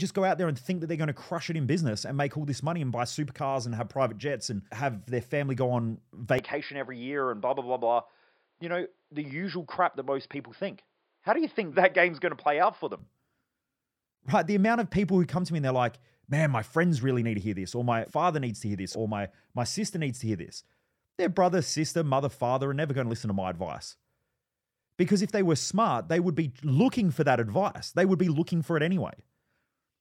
just go out there and think that they're going to crush it in business and make all this money and buy supercars and have private jets and have their family go on vacation every year and blah, blah, blah, blah. You know, the usual crap that most people think. How do you think that game's going to play out for them? Right? The amount of people who come to me and they're like, man, my friends really need to hear this, or my father needs to hear this, or my, my sister needs to hear this. Their brother, sister, mother, father are never going to listen to my advice. Because if they were smart, they would be looking for that advice. They would be looking for it anyway.